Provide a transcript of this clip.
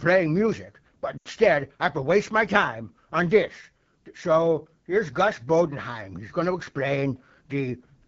playing music, but instead I have to waste my time on this. So here's Gus Bodenheim. He's going to explain the